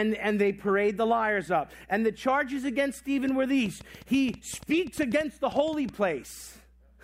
and, and they parade the liars up. And the charges against Stephen were these he speaks against the holy place.